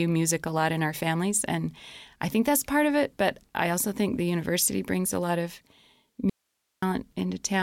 music a lot in our families, and I think that's part of it. But I also think the university brings a lot of talent into town.